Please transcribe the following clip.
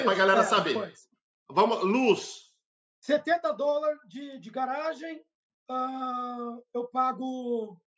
para a galera é, saber. Depois. Vamos, luz. 70 dólares de, de garagem, uh, eu pago